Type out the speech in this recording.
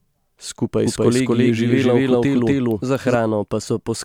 Skupaj s kolegi je živela v hotelu, za hrano pa so